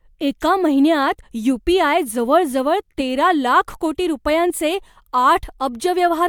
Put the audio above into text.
एका महिन्यात यू.पी.आय. जवळजवळ तेरा लाख कोटी रुपयांचे आठ अब्ज व्यवहार